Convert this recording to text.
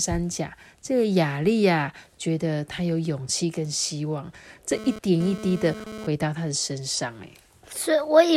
山甲，这个雅丽呀觉得她有勇气跟希望，这一点一滴的。回到他的身上，哎，以我以